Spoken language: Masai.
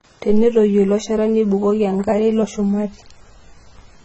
Tenetoyio iloshata nibukoki enkare ilo shumati.